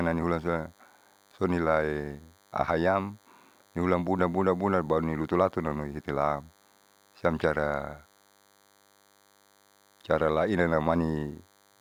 naniulasua sonila ahayam bundar bundar bundar baru nilotu latunamai litelaam siam cara, cara lainanamani